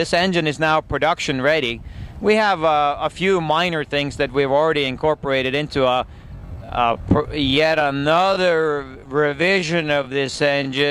this engine is now production ready. We have uh, a few minor things that we've already incorporated into a, a yet another revision of this engine,